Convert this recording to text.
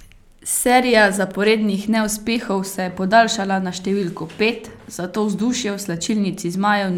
Serija zaporednih neuspehov se je podaljšala na številko pet, zato vzdušje v slačilnici zmajev